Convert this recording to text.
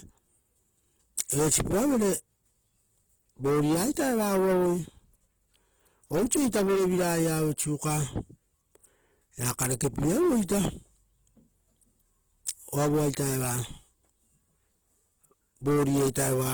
oira sipoavere, oira sipoavere ra vari-ita oua aue vakia; ita vorevira aue uvuapa tapipa ru. Va karekepieavoi-ita, uva oavuaita eva